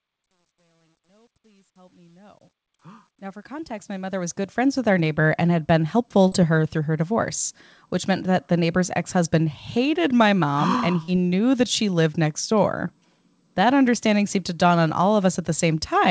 she was wailing, No, please help me, no now, for context, my mother was good friends with our neighbor and had been helpful to her through her divorce, which meant that the neighbor's ex husband hated my mom and he knew that she lived next door. That understanding seemed to dawn on all of us at the same time,